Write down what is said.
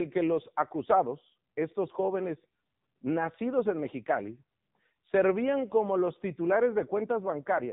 que los acusados, estos jóvenes nacidos en Mexicali, servían como los titulares de cuentas bancarias,